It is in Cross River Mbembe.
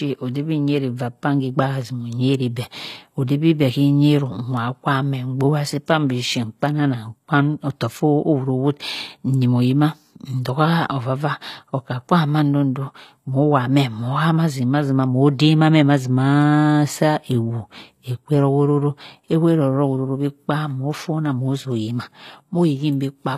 odey bi nyeri vah pam kibhahazim nyeri beh oyiri beh hie yero nwa kwam meh nbowasi kpam bishi nkpana anah nkpan ottohk kho woro wud nyimo yima ndoha ovah vah oka kwam mando do moh wah meh moh hamazim mazi ma moh dama meh mazima eweh kowo okwe oooro eweh eromo eroro bi kpa moh funah moh zoh yima oyim yim bi kpa